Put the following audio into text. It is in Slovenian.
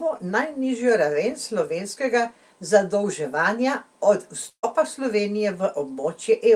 najnižjo raven slovenskega zadolževanja od vstopa Slovenije v območje